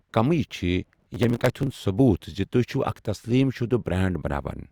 کمی چھِ ییٚمہِ کَتھِ ہُنٛد ثوبوٗت زِ تُہۍ چھِو اکھ تسلیم شدہ برانڈ بناوان۔